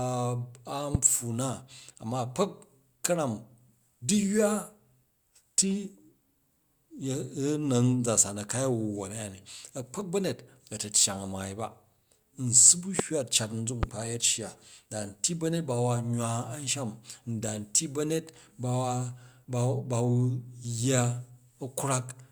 anpffu na, ma a̱kpa̱k ka̱ram du̱yywa ti na̱n za san a̱kai a̱wu wwon a̱ya ni a̱kpa̱k ba̱yet a̱ta̱ ayang a̱maai ba su bu̱ hywa cat nzuk nkipa yet shya da nti ba̱wyet ba wa nywa a̱nsham, da nti ba̱nyet bawa, bawa, bawa yya a̱kwrak